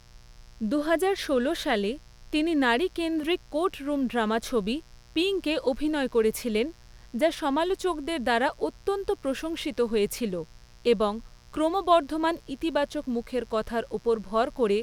দুহাজার ষোলো সালে, তিনি নারী কেন্দ্রিক কোর্টরুম ড্রামা ছবি 'পিঙ্ক'এ অভিনয় করেছিলেন, যা সমালোচকদের দ্বারা অত্যন্ত প্রশংসিত হয়েছিল, এবং ক্রমবর্ধমান ইতিবাচক মুখের কথার ওপর ভর করে,